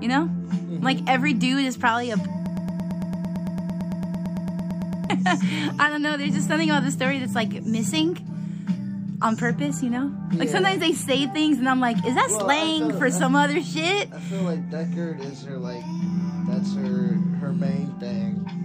You know? Mm-hmm. Like every dude is probably a I don't know, there's just something about the story that's like missing on purpose, you know? Like sometimes they say things and I'm like, is that well, slang feel, for I, some other shit? I feel like Deckard is her like that's her her main thing.